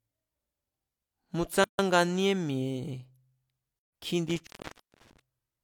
mutsánganíé mi̱e̱ kjindi